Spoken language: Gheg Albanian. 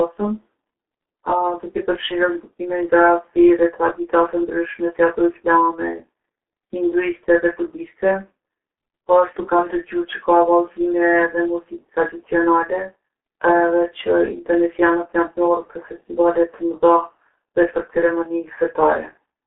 pasun, duke përfshirë edhe ndikime nga fe dhe tradita të ndryshme, si ato islame, hinduiste edhe budiste. Poashtu kam ndëgju që ka vallzime edhe muzikë tradicionale edhe që indonezijanët janë t'njohur për festivale të mdha dhe për ceremoni fetare.